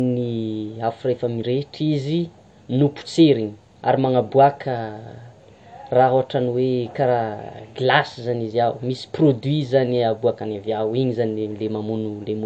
amin'ny afo efa mirehitra izy no potserina, ary manaboaka raha ohatra ny hoe kara glace zany izy ao, misy produit zany aboakany avy ao, iny zany amle mamono anle